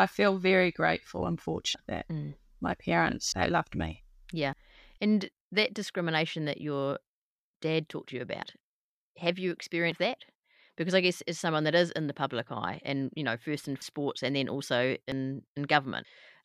feel very grateful and fortunate that mm. my parents they loved me. Yeah. And that discrimination that your dad talked to you about, have you experienced of that? Because I guess as someone that is in the public eye and, you know, first sports and then also in, in government,